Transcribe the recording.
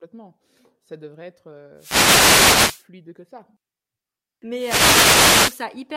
complètement. Ça devrait être beaucoup plus fluide que ça. Mais, euh, mais ouais, enfin, je trouve ça hyper